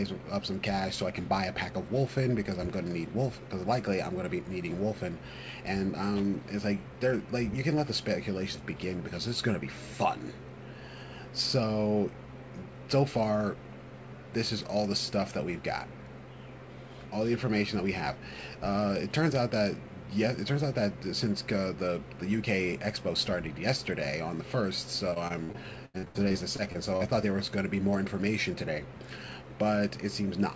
some, up some cash so I can buy a pack of Wulfen because I'm going to need Wolf because likely I'm going to be needing Wulfen, and um, it's like they're like you can let the speculations begin because it's going to be fun. So, so far, this is all the stuff that we've got all the information that we have. Uh, it turns out that yeah, it turns out that since uh, the the UK Expo started yesterday on the first, so I'm and today's the second, so I thought there was going to be more information today, but it seems not.